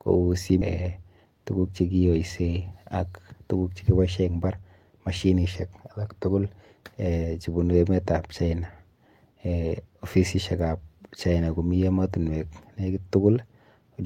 kouu tukuk chekiyoisen ak tukuk chekiboishen en imbar, mashinishek alak tukul chebunu emetab China, ofisishekab China komii emotinwek nekit tukul